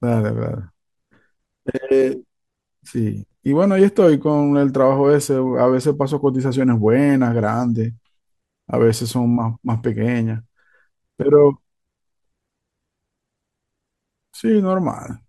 dale, dale. Eh, sí. Y bueno, ahí estoy con el trabajo ese. A veces paso cotizaciones buenas, grandes. a veces son más, más pequeñas, pero sí, normal.